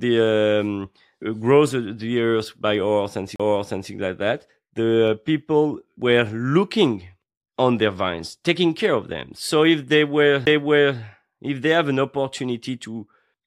the um, the earth by horse and things like that the people were looking on their vines taking care of them so if they were if they have an opportunity to